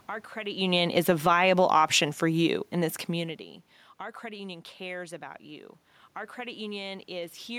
Our credit union is a viable option for you in this community. Our credit union cares about you. Our credit union is here